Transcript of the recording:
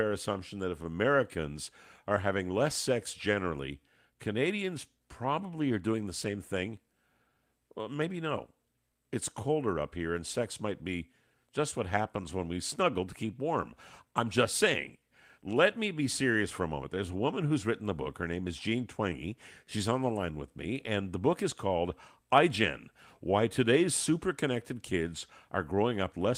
assumption that if Americans are having less sex generally, Canadians probably are doing the same thing? Well, maybe no. It's colder up here, and sex might be just what happens when we snuggle to keep warm. I'm just saying. Let me be serious for a moment. There's a woman who's written the book. Her name is Jean Twenge. She's on the line with me, and the book is called iGen Why Today's Super Connected Kids Are Growing Up Less